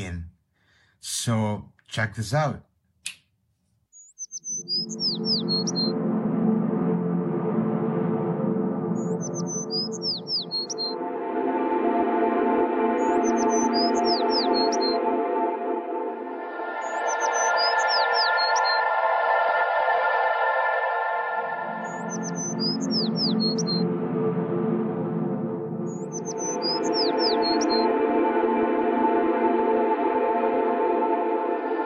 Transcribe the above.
So check this out. Thank you.